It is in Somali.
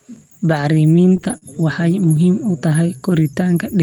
Bacriminta waxay muhiim u tahay koritaanka